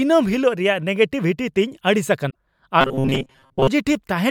ᱫᱤᱱᱟᱹᱢ ᱦᱤᱞᱳᱜ ᱨᱮᱭᱟᱜ ᱱᱮᱜᱮᱴᱤᱵᱷᱤᱴᱤ ᱛᱮᱧ ᱟᱹᱲᱤᱥ ᱟᱠᱟᱱᱟ ᱟᱨ ᱩᱱᱤ ᱯᱚᱡᱤᱴᱤᱵᱷ ᱛᱟᱦᱮᱱ